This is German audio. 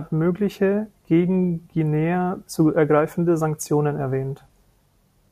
hat mögliche, gegen Guinea zu ergreifende Sanktionen erwähnt.